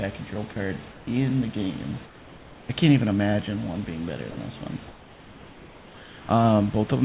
control card in the game. I can't even imagine one being better than this one. Um, both of them